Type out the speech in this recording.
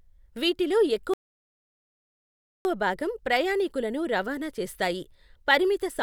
వీటిలో ఎక్కువ భాగం ప్రయాణీకులను రవాణా చేస్తాయి, పరిమిత